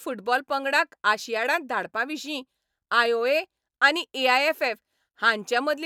Football पंगडाक आशियाडांत धाडपाविशीं आय. ओ. ए. आनी ए. आय. ऍफ. ऍफ. हांचे मदलीं